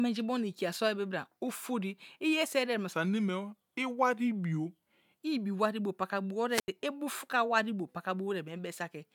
inijibo na ikia a so bai beba ofori iyeri so erie munose ane me iwari bio ibiwari bo paka bua already i bufu ka wari bio paka bo wiri be bo mie be saki